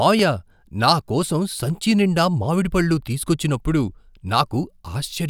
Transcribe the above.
మామయ్య నాకోసం సంచి నిండా మామిడి పళ్ళు తీసుకువచ్చినప్పుడు నాకు